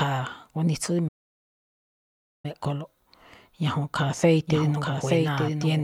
gunitsu rí me̱ꞌkholo̱ꞌ ñajuun khaa aceite dí nu̱ngujwe̱e̱ náa tienda kho̱, dí